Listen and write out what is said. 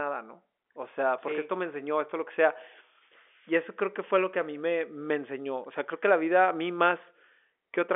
nada, ¿no? O sea, porque esto me enseñó, esto lo que sea. Y eso creo que fue lo que a mí me, me enseñó. O sea, creo que la vida a mí más que otra